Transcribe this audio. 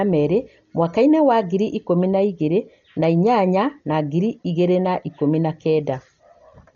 na merĩ mwaka-inĩ wa ngiri igĩrĩ na ikũmi na inyanya na ngiri igĩrĩ na ikũmi na kenda.